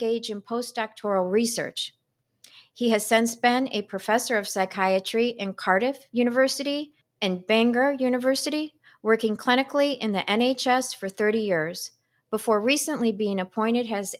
engage in postdoctoral research. He has since been a professor of psychiatry in Cardiff University and Bangor University, working clinically in the NHS for 30 years before recently being appointed as